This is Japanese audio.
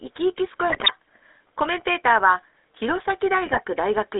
生き生き健やかコメンテーターは弘前大学大学